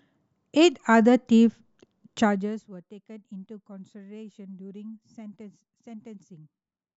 eight other theft charges were taken into consideration during sentencing